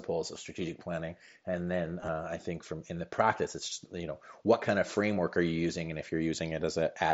of strategic planning. And then uh, I think from in the practice, it's just, you know what kind of framework are you using, and if you're using it as an ad